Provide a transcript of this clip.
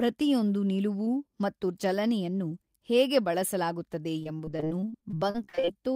ಪ್ರತಿಯೊಂದೂ ನಿಲುವು ಮತ್ತು ಚಲನೆಯನ್ನು ಹೇಗೆ ಬಳಸಲಾಗುತ್ತದೆ ಎಂಬುದನ್ನು ಬಂಕೈ